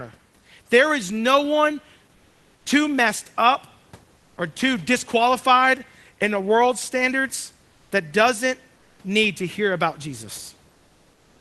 There is no one too messed up or too disqualified in the world's standards that doesn't need to hear about Jesus.